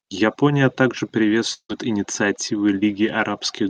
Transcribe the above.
Япония также приветствует инициативы Лиги арабских